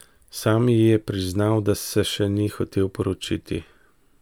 Sam ji je priznal, da se še ni hotel poročiti.